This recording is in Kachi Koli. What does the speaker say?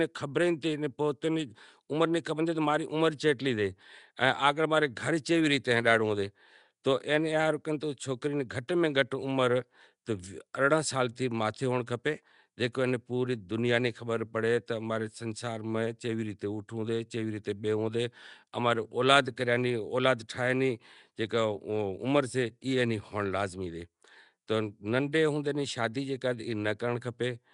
خبر ناں سے کہ تماں نی عمر کتلی شے تو گھٹ ماں گھٹ ارڑانہں سال تھیں ماتھے ہوئینڑ کھپے کہ پورے سنسار نی بھی ایناں خبر پڑے کہ چیوی ریت اوٹھنڑو سے چیوی ریت بیہنڑو سے اماں رو اولاد ٹھائیے نیں جیکا عمر سےاہا ہوئنڑ لازمی سے تو ننڈھے ہوندے نی شادی کرانڑ ناں کھپے